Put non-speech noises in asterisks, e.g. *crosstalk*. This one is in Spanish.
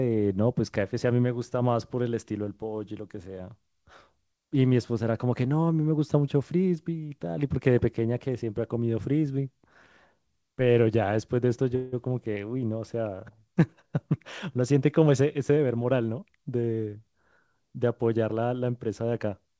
de, no, pues KFC a mí me gusta más por el estilo del pollo y lo que sea. Y mi esposa era como que no, a mí me gusta mucho frisbee y tal, y porque de pequeña que siempre ha comido frisbee. Pero ya después de esto yo como que, uy, no, o sea, *laughs* uno siente como ese, ese deber moral, ¿no? De, de apoyar la, la empresa de acá.